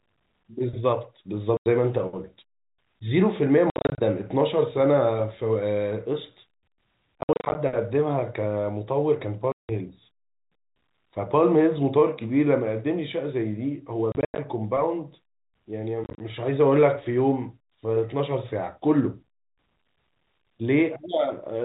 بالظبط بالظبط زي ما أنت قلت 0% مقدم 12 سنة في آه، قسط أول حد قدمها كمطور كان بالم هيلز فبالم هيلز مطور كبير لما قدم لي شقه زي دي هو باع الكومباوند يعني مش عايز اقول لك في يوم في 12 ساعه كله ليه انا آه،